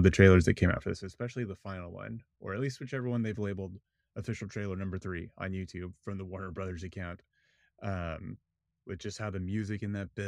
of the trailers that came out for this, especially the final one, or at least whichever one they've labeled official trailer number three on YouTube from the Warner Brothers account um, with just how the music in that